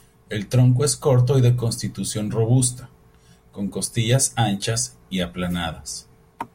El tronco es corto y de constitución robusta, con costillas anchas y aplanadas.